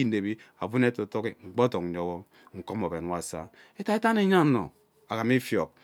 inevi avuu ne etigigi nn gbodong nyewo nkom oven we asa ededane enya ano agham agham ifiok